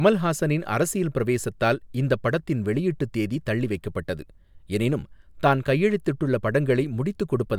கமல்ஹாசனின் அரசியல் பிரவேசத்தால் இந்தப் படத்தின் வெளியீட்டுத் தேதி தள்ளிவைக்கப்பட்டது, எனினும் தான் கையெழுத்திட்டுள்ள படங்களை முடித்துக்